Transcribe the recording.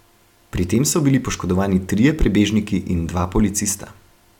Pri tem so bili poškodovani trije prebežniki in dva policista.